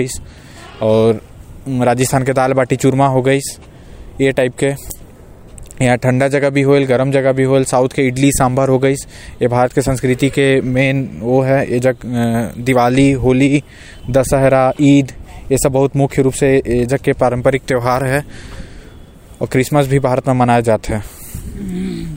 Samosa मैगी।